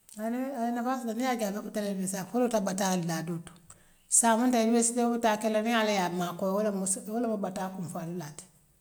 aye nebi aye nafaa soto niŋ yaa jee abe futariŋ lissaanss a folota bataa dulaa doo to saňe woo man taa universitee wo ye taa kele niŋ allah yaa maakoy woolemu se woolemu bataa kuŋ fan lati